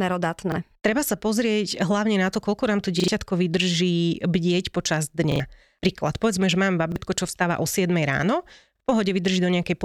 smerodatné? Treba sa pozrieť hlavne na to, koľko nám to dieťatko vydrží bdieť počas dňa. Príklad, povedzme, že mám babetko, čo vstáva o 7 ráno, v pohode vydrží do nejakej